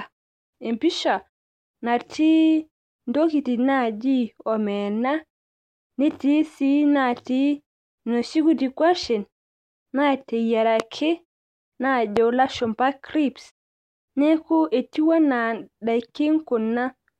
empisha, netii intokitin natiu anaa ntokitin naaji omena netii sii inatii inoshi kuti kwashen naateyieraki, najo lashumpa crips neeku, etiu anaa idaikin kuna